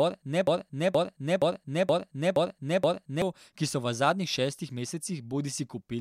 neprecenljivih ki so v zadnjih šestih mesecih bodisi kupili